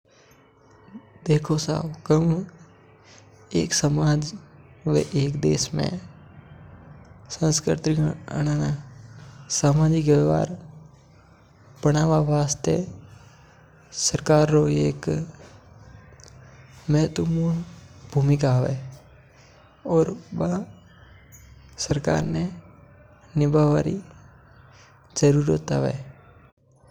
देखो सा हुक्म एक समाज और एक देश में सांस्कृतिक और सामाजिक व्यवहार बनवा वास्ते सरकार तो महत्वपूर्ण भूमिका हवे। सरकार ने